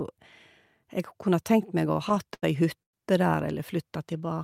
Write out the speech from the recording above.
jeg kunne ha tenkt meg å hatt ei hytte der eller flytta tilbake